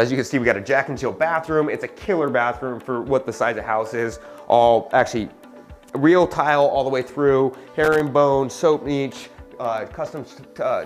as you can see, we got a Jack and Jill bathroom. It's a killer bathroom for what the size of house is. All actually real tile all the way through, herringbone, soap niche, uh, custom uh,